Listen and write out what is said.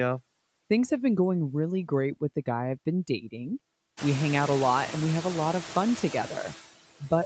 Things have been going really great with the guy I've been dating. We hang out a lot and we have a lot of fun together. But